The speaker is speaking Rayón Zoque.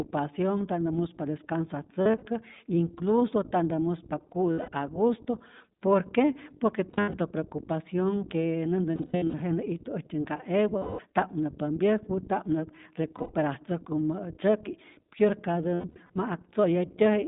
preocupacionh, tanä muspa descansatzäkä, incluso ta'ntä muspa ku'tä agusto, por que por que tanto preocupacion que näntä nkenu jenä ijtu äjtyä nka'epä, ta'p nä pämpyäjku, ta'p nä recuperatzäjku mä'tzyäki', pior katä ma ak tzo'yätyäji